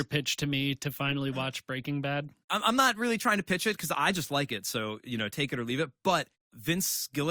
your pitch to me to finally uh, watch Breaking Bad? I'm, I'm not really trying to pitch it because I just like it. So, you know, take it or leave it. But Vince